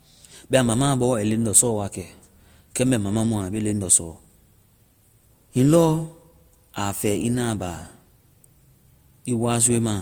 Bɛma mama bɔ, ai leŋ lɔsɔ wakɛ. Kɛ ŋ bɛ mama mua, a be leŋ lɔsɔ. Hiŋi lɔ a fɛ ii na ba, ii wasue ma,